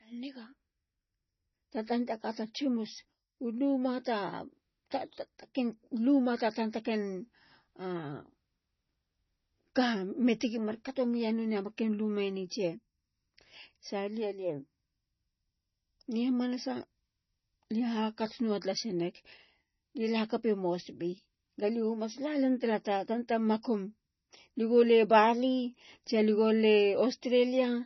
niga. ta tanta ka ta tsimus. u luma ta ken luma ta tanta ken a ka. me tigi markato meya marken lume ni. tse. salia. lie. ni hamanasa. lie hakats nua tlasneg. li la hakapi mosbi. gale gomas lalen tala ta tanta makum. lie go le bali. tsia lie go le australia.